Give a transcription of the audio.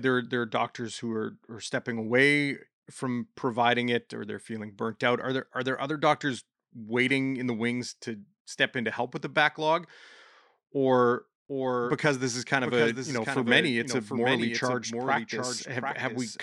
there, there are doctors who are, are stepping away from providing it or they're feeling burnt out are there are there other doctors waiting in the wings to step in to help with the backlog or because this is kind of a you know for many it's a morally charged practice have have we